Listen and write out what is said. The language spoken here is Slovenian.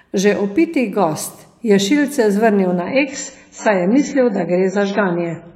Že opiti gost je šilce zvrnil na eks, saj je mislil, da gre za žganje.